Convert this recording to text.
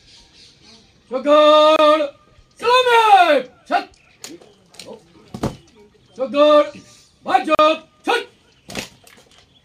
Sugar! Salam! Shut! Sugar! My job! Shut!